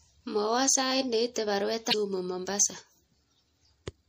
Mwowon sait neite baruetab kisumu mombasa